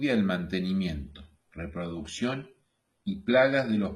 el mantenimiento, reproducción y plagas de los